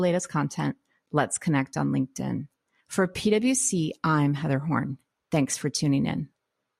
latest content, let's connect on LinkedIn. For PwC, I'm Heather Horn. Thanks for tuning in.